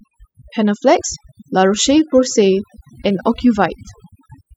Panaflex La Roche Porsay and Ocuvite